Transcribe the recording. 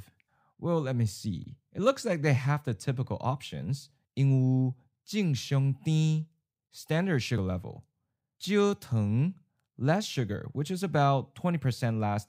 Well, let me see. It looks like they have the typical options. 因无 jing xiong standard sugar level. 焦糖 less sugar, which is about 20% less